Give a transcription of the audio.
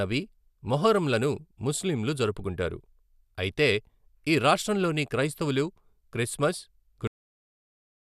నబి, మొహర్రంలను ముస్లింలు జరుపుకుంటారు, అయితే ఈ రాష్ట్రం లోని క్రైస్తవులు క్రిస్మస్,